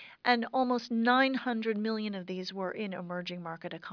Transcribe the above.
and almost 900 million of these were in emerging market